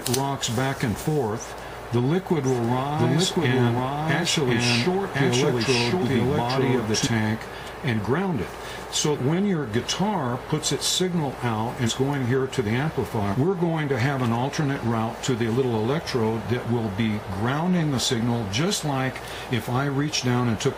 rocks back and forth, the liquid will rise and actually short the electrode the body of the tank and ground it so when your guitar puts its signal out and going here to the amplifier, we're going to have an alternate route to the little electrode that will be grounding the signal just like if I reached down and took